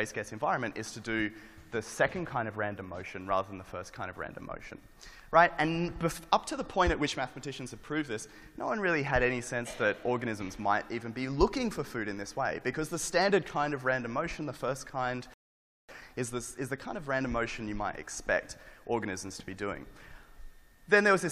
scarce environment is to do the second kind of random motion rather than the first kind of random motion. Right? And up to the point at which mathematicians have proved this, no one really had any sense that organisms might even be looking for food in this way, because the standard kind of random motion, the first kind, is, this, is the kind of random motion you might expect organisms to be doing. Then there was this